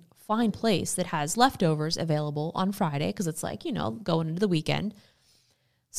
find place that has leftovers available on Friday because it's like you know going into the weekend.